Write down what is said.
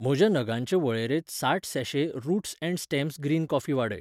म्हज्या नगांचे वळेरेंत साठ सैैशे roots and stems green coffee वाडय.